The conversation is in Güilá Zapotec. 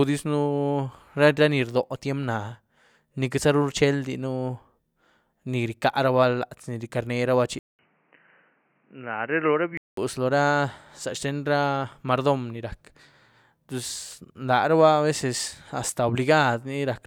rzúdizën ra ni rdóo tyiem náh, ni queityzaru rchieldiën ni ricaraba latz, ni ricarneraba, nare loóhra byiuz loóhra xten ra mardom ni rac´pus laruba a veces hasta obligad ní rac´raba,